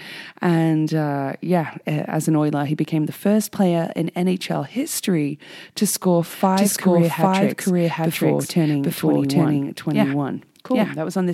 And uh, yeah, as an Oiler, he became the first player in NHL history to score five career hat tricks before turning 21. Yeah, cool. That was on this